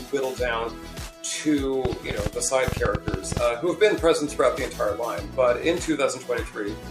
whittle down to, you know, the side characters uh, who have been present throughout the entire line. But in 2023,